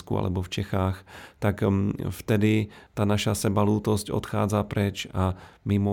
alebo v Čechách, tak vtedy tá naša sebalútosť odchádza preč a my